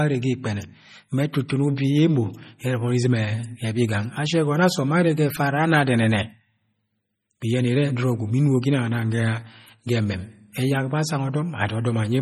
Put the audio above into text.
arre ga ikpe̱ne̱, ma tutun ubi emt ọnẹ ẹbọni ẹbi gang Ashi egọnọ yẹ asọm bẹ arre ga efa ara ana dẹnẹnẹ, mi iye̱ ne̱ ire̱ nọrọ gwud mi inugo ginang anang ge emem Eyak bẹ asang ọdọm, ada ọdọm anyi